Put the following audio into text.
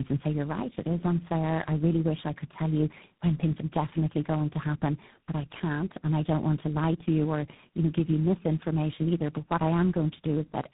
and say, you're right, it is unfair. I really wish I could tell you when things are definitely going to happen, but I can't. And I don't want to lie to you or, you know, give you misinformation either. But what I am going to do is that